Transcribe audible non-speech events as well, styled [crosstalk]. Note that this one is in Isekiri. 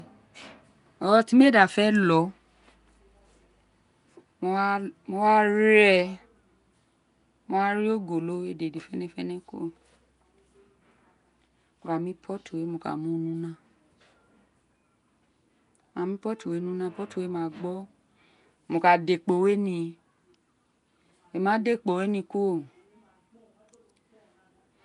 [unintelligible] ti mi éè da fé lóò mowa mowa réè ma réè ogolo we dèdè fénèfénè kuro ma rí pottí ní una mo ma mí pottí ni una pottí we ma gbó mo ka dà ekpo we ní emì ma dà ekpo we ní kuro